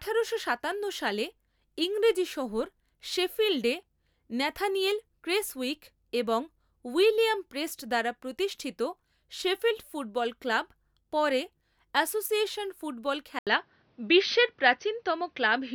আঠারোশো সাতান্ন সালে ইংরেজি শহর শেফিল্ডে ন্যাথানিয়েল ক্রেসউইক এবং উইলিয়াম প্রেস্ট দ্বারা প্রতিষ্ঠিত শেফিল্ড ফুটবল ক্লাব, পরে, অ্যাসোসিয়েশন ফুটবল খেলা বিশ্বের প্রাচীনতম ক্লাব